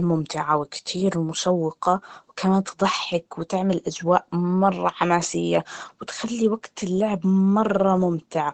ممتعة, وكتير مشوقة وكانت تضحك وتعمل أجواء مرة حماسية, وتخلي وقت اللعب مرررة ممتع,